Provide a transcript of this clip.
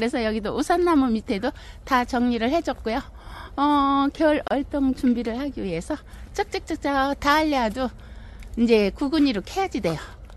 그래서 여기도 우산나무 밑에도 다 정리를 해줬고요. 어, 겨울 얼동 준비를 하기 위해서 쩍쩍쩍쩍 다 알려도 이제 구근이로 캐야지 돼요.